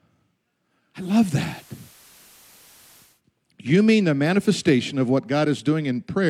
I love that. You mean the manifestation of what God is doing in prayer